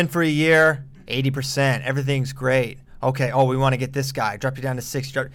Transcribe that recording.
for a year, eighty percent. Everything's great. Okay. Oh, we want to get this guy. Drop you down to six. Drop.